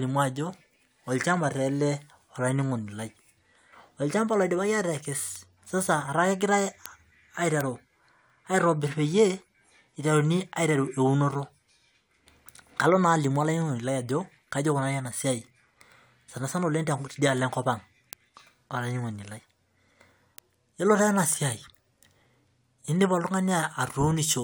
alimu alimu ajo olchamba ogirai akes neaku aitobir peyie iteruni eunoto neaku kalo alimu olaininingoni lai enikuni peiteruni enasia sanasana tiadialo enkopang ore enasiai indim